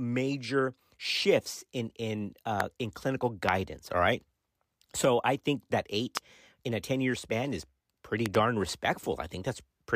major shifts in in uh, in clinical guidance. All right. So I think that eight in a 10 year span is pretty darn respectful. I think that's